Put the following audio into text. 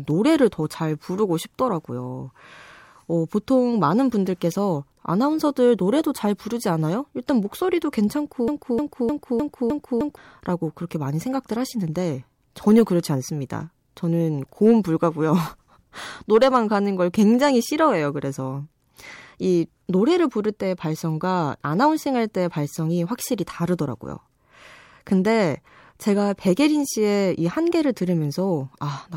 노래를 더 잘 부르고 싶더라고요. 어, 보통 많은 분들께서 아나운서들 노래도 잘 부르지 않아요? 일단 목소리도 괜찮고 라고 그렇게 많이 생각들 하시는데 전혀 그렇지 않습니다. 저는 고음 불가고요. 노래방 가는 걸 굉장히 싫어해요. 그래서 이 노래를 부를 때의 발성과 아나운싱 할 때의 발성이 확실히 다르더라고요. 근데 제가 백예린 씨의 이 한계를 들으면서 아, 나